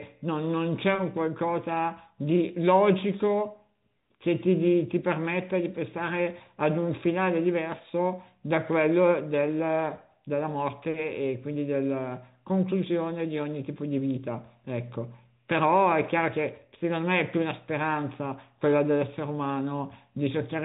non non c'è un qualcosa di logico che ti, di- ti permetta di pensare ad un finale diverso da quello del- della morte e quindi della conclusione di ogni tipo di vita, ecco. Però è chiaro che secondo me è più una speranza quella dell'essere umano di cercare